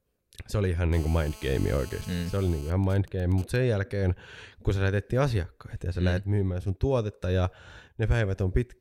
se oli ihan kuin niinku mind game oikeasti. Mm. Se oli kuin niinku ihan mind game, mutta sen jälkeen, kun sä lähetettiin asiakkaita ja sä mm. lähdet myymään sun tuotetta ja ne päivät on pitkiä,